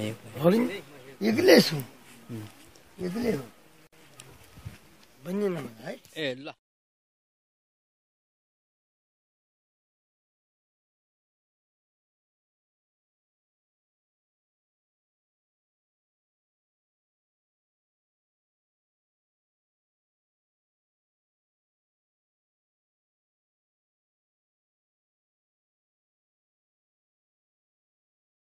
एक्लै एक्लै छु एक्लै हो भन्ने है ए ल